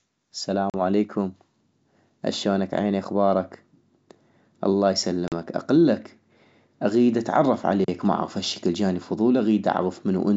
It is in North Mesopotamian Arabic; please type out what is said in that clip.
السلام عليكم، اشونك عيني اخبارك ؟ الله يسلمك ،- اقلك اغيد اتعرف عليك ، هشكل جاني فضول اغيد اعغف منو